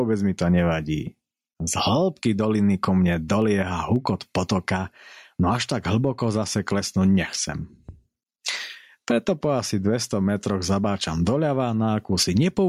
vôbec mi to nevadí. Z hĺbky doliny ku mne dolieha hukot potoka, no až tak hlboko zase klesnúť nechcem. Preto po asi 200 metroch zabáčam doľava na akúsi